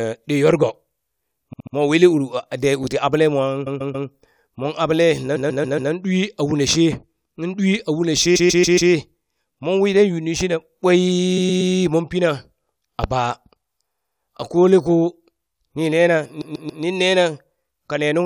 ɗe yorgo mo wili ur dee u ti aɓale mwan mwan aɓale na ɗwi a wune she in ɗwi a wune she mon wi ten yu nwi shina boiii mon pina a baa a kole ko ni nena nin nee na ka ne nuŋ